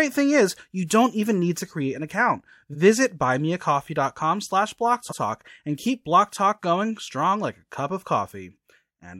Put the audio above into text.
great thing is, you don't even need to create an account. Visit buymeacoffee.com slash blocktalk and keep Block Talk going strong like a cup of coffee. And